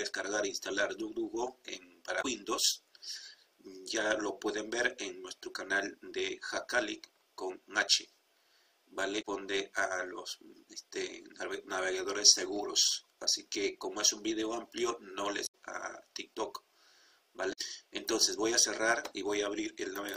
descargar e instalar DuckDuckGo en, para Windows, ya lo pueden ver en nuestro canal de Hackalic con H. ¿Vale? Corresponde a los este, navegadores seguros. Así que como es un video amplio, no les a TikTok. ¿Vale? Entonces voy a cerrar y voy a abrir el